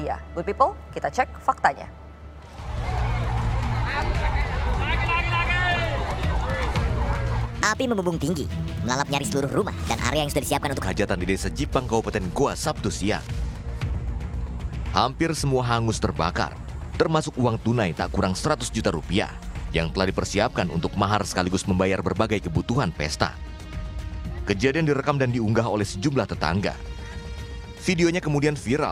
Good people, kita cek faktanya. Api membumbung tinggi, melalap nyaris seluruh rumah dan area yang sudah disiapkan untuk hajatan di desa Jipang, Kabupaten Goa, Sabtu siang hampir semua hangus terbakar, termasuk uang tunai tak kurang 100 juta rupiah yang telah dipersiapkan untuk mahar sekaligus membayar berbagai kebutuhan pesta. Kejadian direkam dan diunggah oleh sejumlah tetangga. Videonya kemudian viral